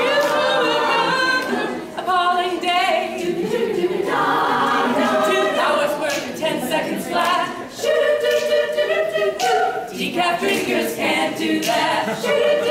Decaf drinkers can't do that.